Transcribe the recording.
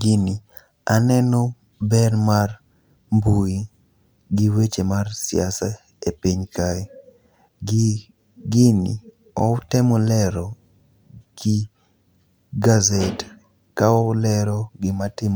gini, aneno ber mar mbui gi weche mar siasa e piny kae. Gini otemo lero gi gazet ka olero gima